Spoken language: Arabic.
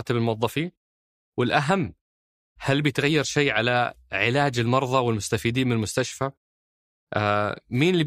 الموظفين والأهم هل بيتغير شيء على علاج المرضى والمستفيدين من المستشفى؟ آه مين اللي